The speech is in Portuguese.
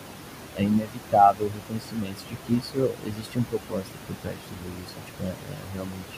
é inevitável o reconhecimento de que isso existe um propósito por trás de tudo isso. Tipo, é, é realmente